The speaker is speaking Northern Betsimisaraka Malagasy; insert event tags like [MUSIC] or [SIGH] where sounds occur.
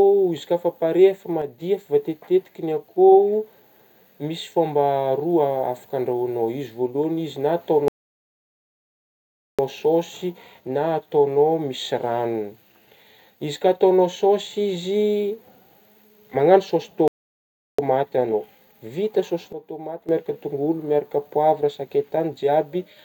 ,izy koa efa pare efa madiy efa voatetitetika ny akôhô, misy fômba roa [HESITATION] afaka handrahoagna izy, voalohagny izy na ataognao saosy na atao misy ranogny, izy ka ataognao saosy izy [HESITATION] managno saosy tômaty ianao, vita saosy-na tômaty miaraka dongolo miaraka poivra sakay tany jiaby